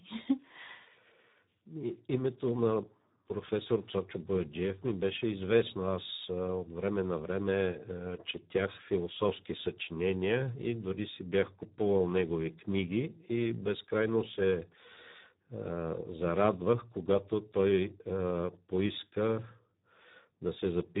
Името на професор Цочо Бояджиев ми беше известно. Аз от време на време четях философски съчинения и дори си бях купувал негови книги и безкрайно се зарадвах, когато той поиска да се запише